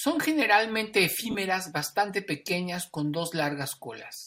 Son generalmente efímeras bastante pequeñas con dos largas colas.